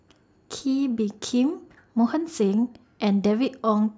Kee Bee Khim Mohan Singh and David Ong